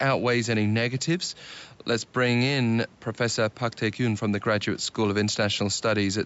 outweighs any negatives. Let's bring in Professor Park Tae Gyun from the Graduate School of International Studies at